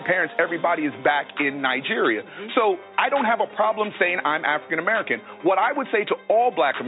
grandparents, everybody is back in Nigeria. Mm-hmm. So I don't have a problem saying I'm African American. What I would say to all Black